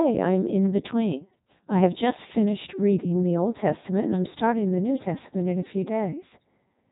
I am in between. I have just finished reading the Old Testament and I'm starting the New Testament in a few days.